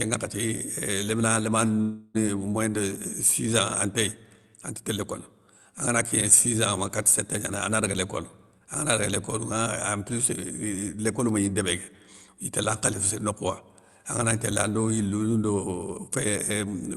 kén ŋakhati, éeeh lémina lamane moyin de sizan, an téy, ante tél lécole, angana kigné sizan, ma kati séttan gnani ana daga lécole, angana daga lécole ŋa en plus lécole mégni débé ké itéla nkhalifa sé nokhouwa, angana gni télé ando, yilou ndo féyé éuuh